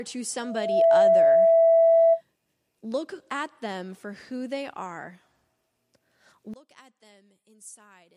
to somebody other. Look at them for who they are. Look at them inside